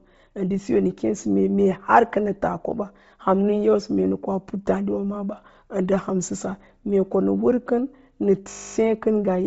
ə ndə siyo nə kéesə mee, me har kənə taa kobəaa ham nən yausə mee nə koa puttááɗ wa maaɓa ndə hansə sa nə ko nə wər kən nə téé kən ngaa